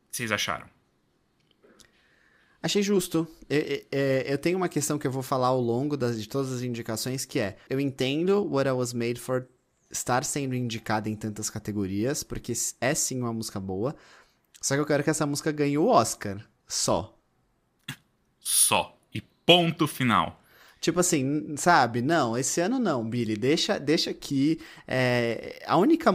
que vocês acharam? Achei justo. Eu, eu, é, eu, tenho uma questão que eu vou falar ao longo das, de todas as indicações, que é: eu entendo What I Was Made For estar sendo indicada em tantas categorias, porque é sim uma música boa. Só que eu quero que essa música ganhe o Oscar. Só. Só. E ponto final. Tipo assim, sabe? Não, esse ano não, Billy. Deixa, deixa aqui. É, a única